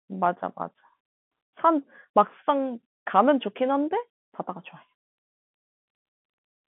맞아, 맞아. 산 막상 가면 좋긴 한데 바다가 좋아요.